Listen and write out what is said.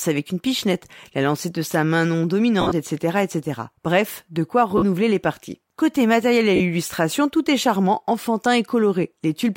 avec une pichenette, la lancer de sa main non dominante, etc., etc. Bref, de quoi renouveler les parties. Côté matériel et illustration, tout est charmant, enfantin et coloré. Les tuiles